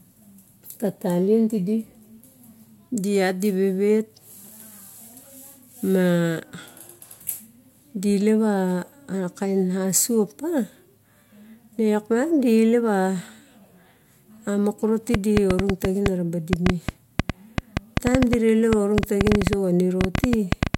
Tatalien tidi, di iat di vevet ma di ilep akain asu apa ne iak miang dilep a amokorot tidi orong taxin na raba dime taem dira ilep a orong taxin ciso xa niroti